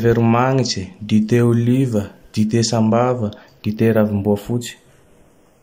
veromagintse, dite oliva, dite sambava, dite ravimboafotsy.